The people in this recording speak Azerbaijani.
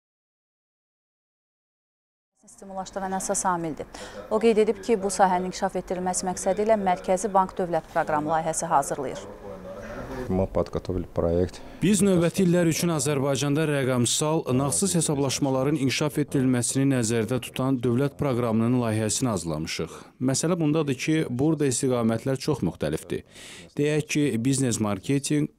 rəqəmsal ödəniş sisteminin təkmilləşdirilməsini stimullaşdıran əsas amildir. O qeyd edib ki, bu sahənin inkişaf etdirilməsi məqsədi ilə Mərkəzi Bank Dövlət Proqramı layihəsi hazırlayır forma подготовили проект. Biz növbəti illər üçün Azərbaycanda rəqəmsal, nağdsız hesablaşmaların inkişaf etdirilməsini nəzərdə tutan dövlət proqramının layihəsini hazırlamışıq. Məsələ bundadır ki, burada istiqamətlər çox müxtəlifdir. Deyək ki, biznes marketing,